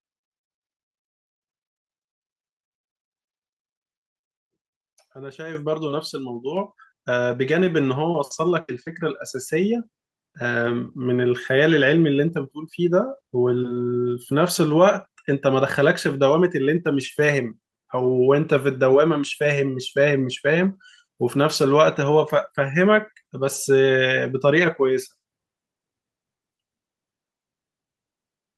انا شايف برضو نفس الموضوع آه، بجانب ان هو وصل لك الفكرة الأساسية آم، من الخيال العلمي اللي انت بتقول فيه ده وفي نفس الوقت انت ما دخلكش في دوامة اللي انت مش فاهم او انت في الدوامة مش فاهم مش فاهم مش فاهم وفي نفس الوقت هو ف- فهمك بس آه، بطريقة كويسة